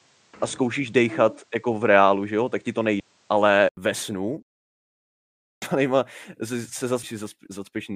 a zkoušíš dejchat jako v reálu, že jo, tak ti to nejde ale ve snu, má se, se zas, zacpeš